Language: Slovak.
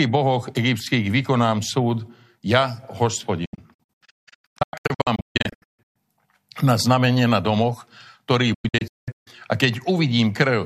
bohoch egyptských vykonám súd ja, hospodin. A tá krv vám bude na znamenie na domoch, ktorých budete a keď uvidím krv,